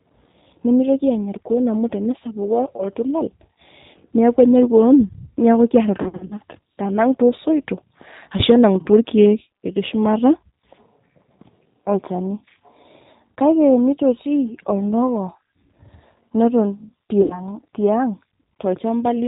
Nemitoki aanya irkuo amu tenesapuku oltulal, neeku enya irkuon neeku eer iltung'anak ,anang' toosoitok ashu enang' torkeek etii shumata olchani. Kake tenitoti oltulal neton tiang' tolchampa